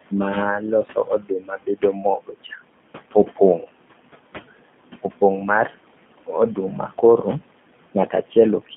ma loso oduma bedo mogo cha opong'. Opong' mar oduma koro ng'atachiel